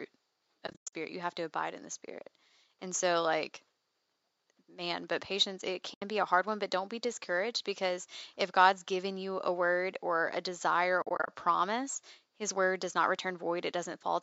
of the spirit. You have to abide in the spirit. And so like man, but patience it can be a hard one, but don't be discouraged because if God's given you a word or a desire or a promise, his word does not return void. It doesn't fall